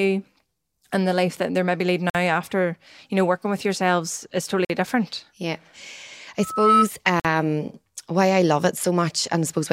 you, and the life that they're maybe leading now after you know working with yourselves is totally different. Yeah, I suppose. Um, why I love it so much, and I suppose why